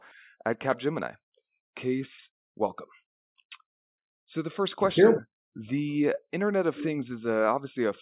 at Capgemini. Kees, welcome. So the first question. The Internet of Things is a, obviously a